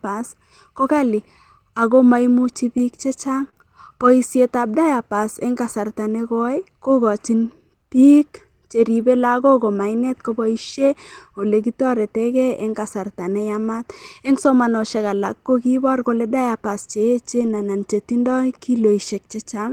kokali ako maimuchi biik chechang' boishetab diapers eng' kasarta negoi kokochin biik cheribei lakok komainet koboishe ole kotoretengei eng' kasarta neyamat eng' somanoshek alak kokiiboru kole diapers cheechen anan chetindoi kiloishek chechang'